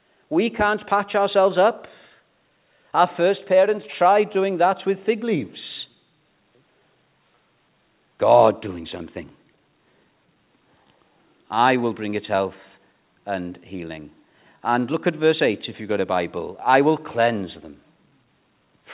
we can't patch ourselves up. Our first parents tried doing that with fig leaves. God doing something. I will bring it health and healing. And look at verse 8 if you've got a Bible. I will cleanse them